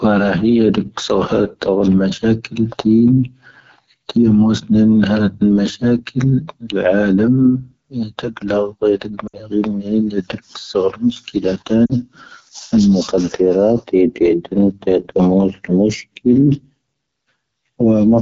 ⵔāⵀⵉ ⵢⴰⴷ ʻⵇⵙoⵀⴰⵔ ⵜⴰⵡⴰⵏ ⵎāⵙⵀāⴽⴻⵍ ⵜⵉ ʻⵎⵡoⵙⵏ ⵏⵏ ʻⵀāⵔⴰⵜ ʻⵎⴰⵙⵀāⴽⴻⵍ ʻⴰⵍⴰⵎ ⵢⴰⴷ ʻⵜⴰⴽ ʻⵍāⵡ ʻⵡⴰⵊⴰⵜ ʻⴳⵎⵊⴰⴳⵉⵍ ʻⵉ ʻⴷʻⵜⴰⴽ ʻⵙoⵀⴰⵔ ⵎʻšⴽⵉⵍⴰⵜāⵏ ʻⴰⵏ ⵎʻⵇⴰⵍⵜⵉⵔāⵜ ʻⵜⵉⴷʻⵉ ʻⴷʻⵉ ʻⵜⴰⴽ ʻⵎⵡoⵙⵏ ⵎʻšⴽⵉⵍ ʻⵡⴰⵡ ⵎʻⵇⴰⵔ ʻⴰⵏⴷʻⴰ ʻⵍāⵡ ʻⴰⵍⴰⵎ ʻⵉ ʻⴷʻⵉ ʻⵜⴰⴽ ʻⵎⵡoⵙⵏ ⵎʻšⴽⵉⵍ ʻⵜⴰⵀⴰⵍ